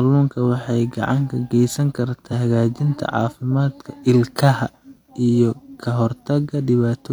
kalluunka waxay gacan ka geysan kartaa hagaajinta caafimaadka ilkaha iyo ka hortagga dhibaatooyinka